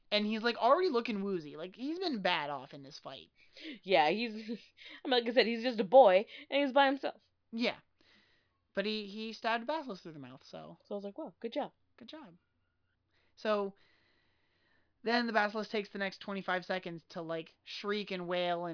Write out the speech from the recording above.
and he's like already looking woozy. Like he's been bad off in this fight. Yeah, he's I mean, like I said, he's just a boy and he's by himself. Yeah. But he he stabbed Basilisk through the mouth, so So I was like, well, good job. good job. So then the basilisk takes the next 25 seconds to like shriek and wail